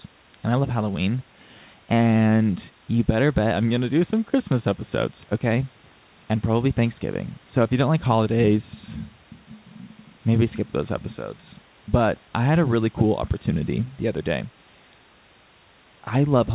and I love Halloween. And you better bet I'm going to do some Christmas episodes, okay? And probably Thanksgiving. So if you don't like holidays, maybe skip those episodes. But I had a really cool opportunity the other day. I love